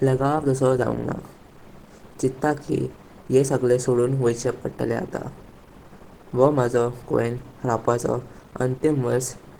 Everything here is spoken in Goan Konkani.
लागांव जासो जावूँगना। चिता कि येह सगळे सोडून वैचे पडलें आता। वोह माझो गोवें रावपाचो अन्तिम वर्ष